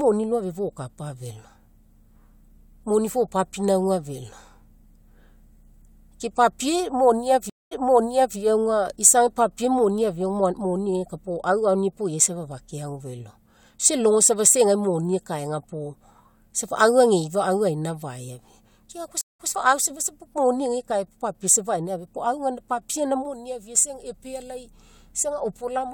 moni loafia fokapa felo moni fopapinauga felo. Ke papie moni eafia auga, isagai papie moni egai eka puo au aunii epoiai afakeagu felo. Isa elogo isa egai moni ekaega puo au ageifa, au aina afaeafia au safa isa pau moni egai ekae papie gaina moni eafia is epealai isa age opola